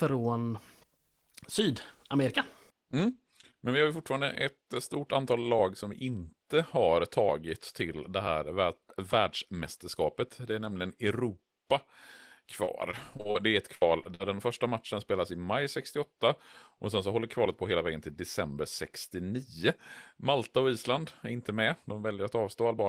från Sydamerika. Mm. Men vi har ju fortfarande ett stort antal lag som inte har tagit till det här världsmästerskapet. Det är nämligen Europa kvar. Och det är ett kval där den första matchen spelas i maj 68 och sen så håller kvalet på hela vägen till december 69. Malta och Island är inte med, de väljer att avstå, Albanien